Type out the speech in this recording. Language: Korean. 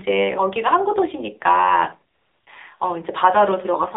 이제, 여기가 항구 도시니까, 어, 이제 바다로 들어가서